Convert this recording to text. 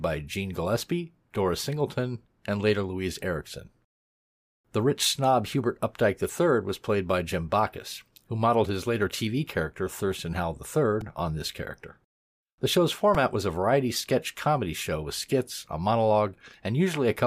by Jean Gillespie, Dora Singleton, and later Louise Erickson. The rich snob Hubert Updike III was played by Jim Backus, who modeled his later TV character Thurston Howell III on this character. The show's format was a variety sketch comedy show with skits, a monologue, and usually a